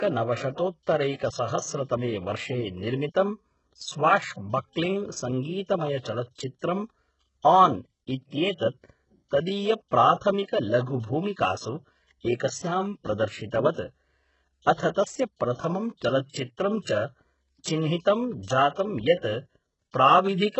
द्विपञ्चाशदधिकनवशतोत्तरैकसहस्रतमे वर्षे निर्मितं swashbuckling संगीतमयचलच्चित्रम् आन् इत्येतत् तदीयप्राथमिकलघुभूमिकासु एकस्यां प्रदर्शितवत्, अथ तस्य प्रथमं चलच्चित्रं च चिह्नितं जातं यत् प्राविधिकवर्णैः